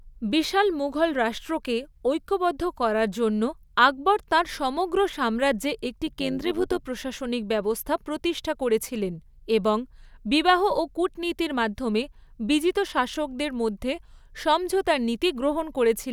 বিশাল মুঘল রাষ্ট্রকে ঐক্যবদ্ধ করার জন্য আকবর তাঁর সমগ্র সাম্রাজ্যে একটি কেন্দ্রীভূত প্রশাসনিক ব্যবস্থা প্রতিষ্ঠা করেছিলেন এবং বিবাহ ও কূটনীতির মাধ্যমে বিজিত শাসকদের মধ্যে সমঝোতার নীতি গ্রহণ করেছিলেন।